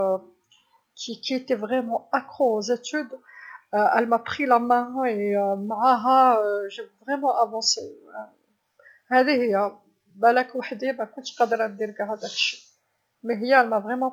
بقرايتها، حكمتلي يدي و معاها تقدمت نيشان، هاذي هي، بلاك وحدي مكنتش قادرا ندير هذا شي بصح هي دفعتني